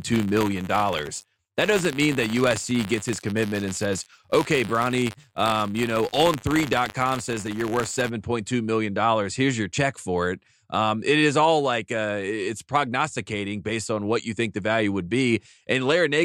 million. That doesn't mean that USC gets his commitment and says, okay, Bronny, um, you know, on3.com says that you're worth $7.2 million. Here's your check for it. Um, it is all like uh, it's prognosticating based on what you think the value would be. And Larry